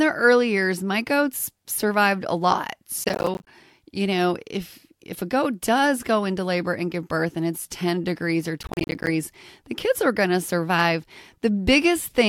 the early years, my goats survived a lot. So, you know, if if a goat does go into labor and give birth and it's 10 degrees or 20 degrees, the kids are going to survive. The biggest